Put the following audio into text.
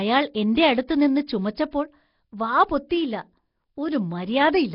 അയാള്‍ എന്റെയടുത്ത് നിന്ന് ചുമച്ചപ്പോള്‍ വാ പൊത്തിയില്ല. ഒരു മര്യാദയില്ലാത്തവന്‍.